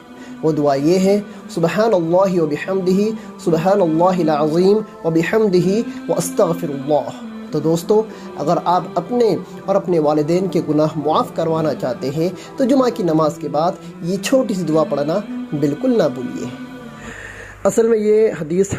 وہ دعا یہ ہے سبحان اللہ و وبِحمدہی سبحان اللہ العظیم و بحمدہی و استغفر اللہ تو دوستو اگر آپ اپنے اور اپنے والدین کے گناہ معاف کروانا چاہتے ہیں تو جمعہ کی نماز کے بعد یہ چھوٹی سی دعا پڑھنا بالکل نہ بھولیے اصل میں یہ حدیث